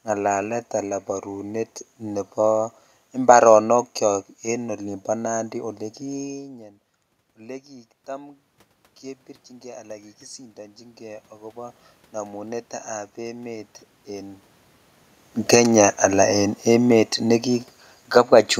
ngalalet ala borunet ab ibaronok chok en olivo nandi olikinyen ole kitam kebirchin jei ala kikisindanchi kei akobo namunet ab emet en Kenya ala en emet nekikabwa